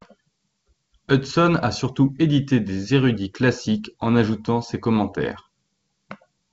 Hudson a surtout édité des érudits classiques, en ajoutant ses commentaires.